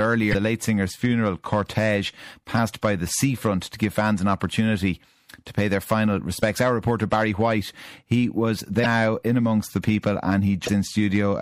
earlier, uh, the late singer's funeral cortege passed by the seafront to give fans an opportunity to pay their final respects. Our reporter Barry Whyte, he was there now in amongst the people and he joins us in studio.